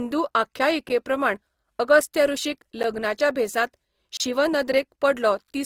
हिंदू आख्यायिकेप्रमाणें, अगस्त्य ऋषीक लग्नाच्या भेसांत शिव नदरेक पडलो ती